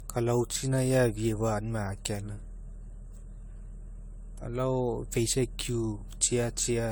kakeletsi gaina ao eafia efua aunimai ake alao alao feisai ekiu tsiatsia